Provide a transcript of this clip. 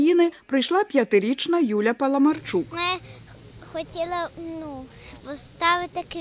України прийшла п'ятирічна Юля Паламарчук. Ми хотіли ну, поставити